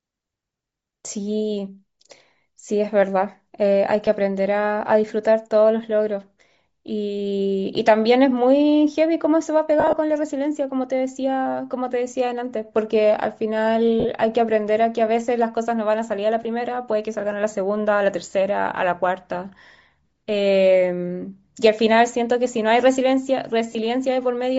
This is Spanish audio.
Sí, sí, es verdad. Eh, hay que aprender a, a disfrutar todos los logros. Y, y también es muy heavy cómo eso va pegado con la resiliencia, como te decía, como te decía antes, porque al final hay que aprender a que a veces las cosas no van a salir a la primera, puede que salgan a la segunda, a la tercera, a la cuarta. Eh, y al final siento que si no hay resiliencia, resiliencia de por medio,